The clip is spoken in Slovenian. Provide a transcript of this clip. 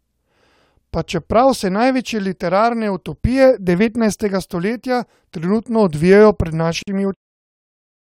Pa čeprav se največje literarne utopije devetnajstega stoletja trenutno odvijajo pred našimi očmi.